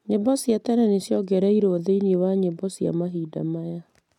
Nyĩmbo cia tene nĩ ciongereirũo thĩinĩ wa nyĩmbo cia mahinda maya.